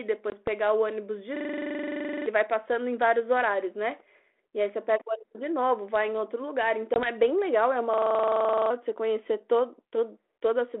depois pegar o ônibus de ele vai passando em vários horários, né? E aí você pega o ônibus de novo, vai em outro lugar. Então é bem legal, é uma de você conhecer todo, todo, toda a